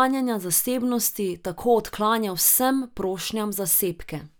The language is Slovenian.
zasebnosti tako odklanja vsem prošnjam za sebke.